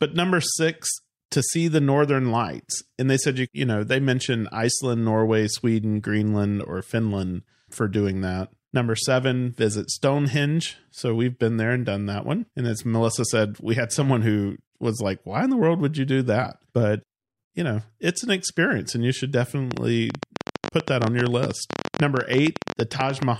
But number 6 to see the northern lights and they said you you know they mentioned iceland norway sweden greenland or finland for doing that number seven visit stonehenge so we've been there and done that one and as melissa said we had someone who was like why in the world would you do that but you know it's an experience and you should definitely put that on your list number eight the taj